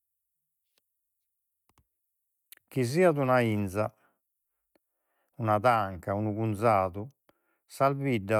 Chi siat una 'inza, una tanca, unu cunzadu, sas biddas